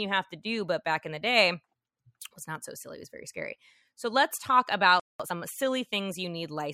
you have to do but back in the day was not so silly. It was very scary. So let's talk about some silly things you need